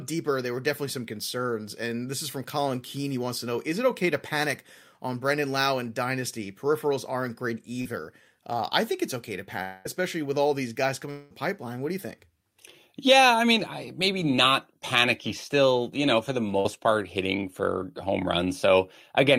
deeper, there were definitely some concerns. And this is from Colin Keene. He wants to know Is it okay to panic on Brandon Lowe and Dynasty? Peripherals aren't great either. Uh, I think it's okay to panic, especially with all these guys coming pipeline. What do you think? Yeah, I mean, I, maybe not panicky still, you know, for the most part, hitting for home runs. So, again,